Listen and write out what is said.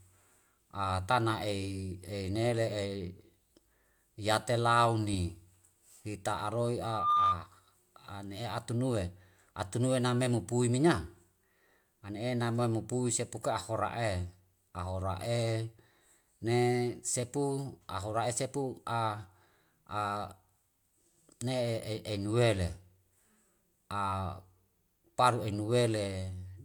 tana ei ei nele ei yate launi ita roi ane'e atu nue, atu nue name pui menya ane ena ma mopui sepuka ahora'e. Ahora'e ne sepu ahora'e sepu ne ei nuele, paru ei nuele